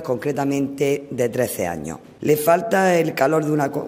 concretamente de 13 años. Le falta el calor de una,